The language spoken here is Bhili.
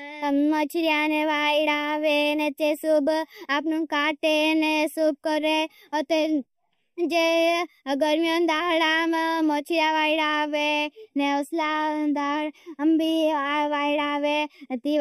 मच्चिरियाने वाईडावे चे। सूब आपनों काटेने सूब करे। जे गर्में दाहडावे मच्चिरियाने वाईडावे ने उसलां दाहडावे अंभी वाईडावे ती